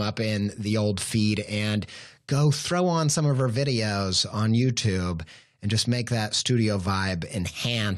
up in the old feed and go throw on some of her videos on YouTube and just make that studio vibe enhanced